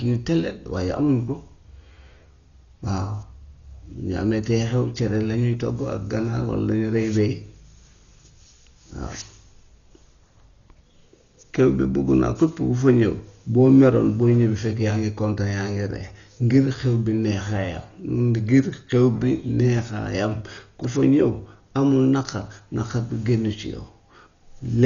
sunu télé, waaye amuñu ko. Waaw bu ñu ameetee xew cere lañuy togg ak ganaar walla ñu rey bëy waaw. Kew bi buggu naa képp ku fa ñëw boo meroon booy ñibbi fekk yaa ngi kontaan yaa ngi ree ngir xew bi neexaayam, ngir xew bi neexaayam. Ku fa ñëw amoon naqar naqar bi génn ci yow,